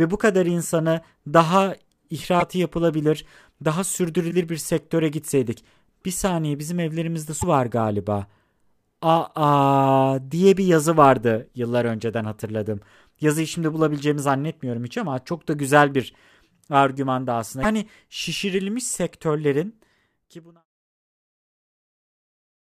ve bu kadar insanı daha ihracatı yapılabilir, daha sürdürülebilir bir sektöre gitseydik. Bir saniye bizim evlerimizde su var galiba. Aa diye bir yazı vardı yıllar önceden hatırladım. Yazıyı şimdi bulabileceğimi zannetmiyorum hiç ama çok da güzel bir argüman da aslında. Yani şişirilmiş sektörlerin ki buna artık yavaş yavaş MCU ve süper